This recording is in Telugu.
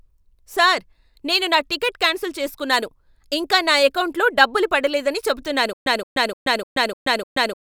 సార్! నేను నా టిక్కెట్ కాన్సిల్ చేసుకున్నాను, ఇంకా నా ఎకౌంటులో డబ్బులు పడలేదని చెప్తున్నాను.